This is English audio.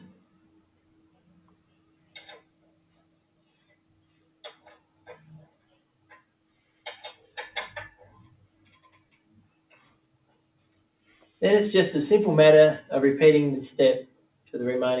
Then it's just a simple matter of repeating the step for the remaining